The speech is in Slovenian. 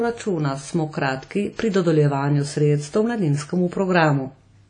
proračuna smo kratki pri dodeljevanju sredstev mladinskemu programu.